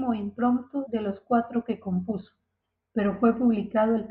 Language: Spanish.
impromptu de los cuatro que compuso, pero fue publicado el